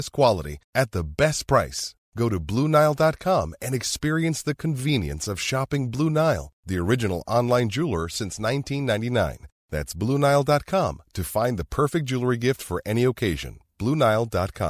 quality at the best price. Go to BlueNile.com and experience the convenience of shopping Blue Nile, the original online jeweler since 1999. That's BlueNile.com to find the perfect jewelry gift for any occasion. BlueNile.com.